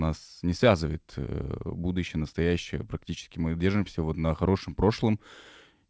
нас не связывает э, будущее, настоящее. Практически мы держимся вот на хорошем прошлом.